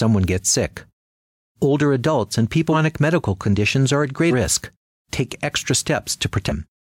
someone gets sick. Older adults and people chronic medical conditions are at greater risk. Take extra steps to protect them.